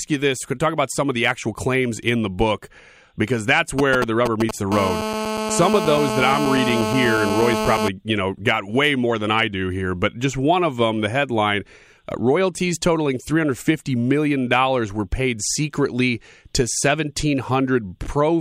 you this. Could talk about some of the actual claims in the book, because that's where the rubber meets the road. Some of those that I'm reading here, and Roy's probably, you know, got way more than I do here, but just one of them, the headline uh, royalties totaling $350 million were paid secretly to 1,700 pro